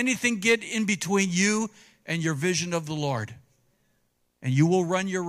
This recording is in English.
anything get in between you and your vision of the Lord. And you will run your